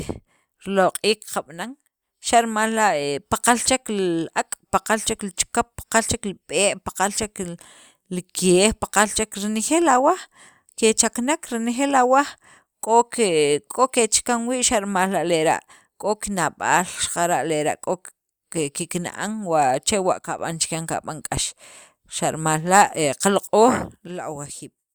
riloq'iik kab'anan, xa' rimal la' he paqal chek ll li ak', paqal chek li chikap, paqal chek li b'e', paqal chek li kej, paqal chek renejeel awaj, kechakanek, renejeel awaj k'o ke k'o kechakan wii' xa' rimal la' lera', k'o kina'b'al xaqara' lera' k'okek kikna'an wa chewa' kab'an chikyan, kab'an k'ax chikya xa' rimal la' qaloq'oj li awajib'.